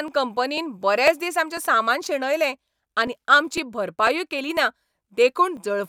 कंपनीन बरेच दिस आमचें सामान शेणयलें आनी आमची भरपायूय केलीना देखून